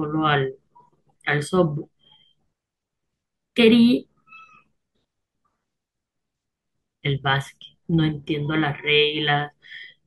al, al softball. Quería el básquet, no entiendo las reglas,